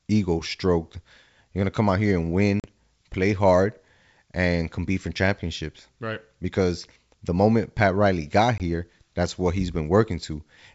ego stroked. You're gonna come out here and win, play hard, and compete for championships. Right. Because the moment Pat Riley got here, that's what he's been working to.